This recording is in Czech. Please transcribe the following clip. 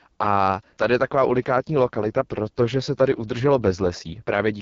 A tady je taková unikátní lokalita, protože se tady udrželo bez lesí, právě